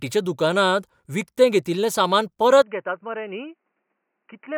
दुकानांत विकतें घेतिल्लें सामान परत घेतात मरे न्ही? कितलें